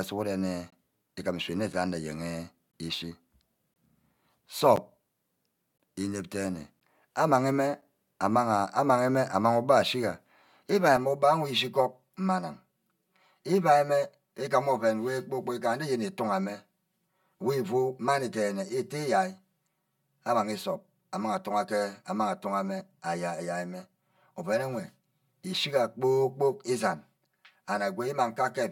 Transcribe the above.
sughuren isuno nne ane eyen Eshi. sup înep denne amang mme. amang ugba ashigba. íuai mme ugba mme eshigur manim. egahanne oven kpor-kpork ítun hameh wu ifu manni denne íte íyai amang nsup amang atu ghage amang atughame ayaimme oven enwe Eshiga kpor-kpork esan and ago ímang kake